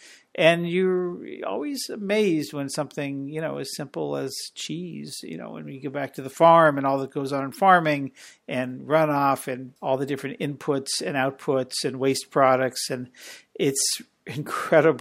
And you're always amazed when something, you know, as simple as cheese, you know, when we go back to the farm and all that goes on in farming and runoff and all the different inputs and outputs and waste products. And it's incredibly,